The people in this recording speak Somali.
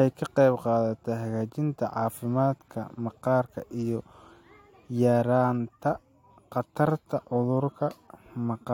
ka qaybqaadataa hagaajinta caafimaadka maqaarka iyo yaraynta khatarta cudurrada